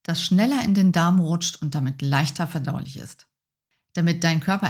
das schneller in den Darm rutscht und damit leichter verdaulich ist. Damit dein Körper